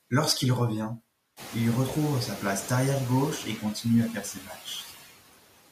Lorsqu’il revient, il retrouve sa place d’arrière gauche et continue à faire ses matches.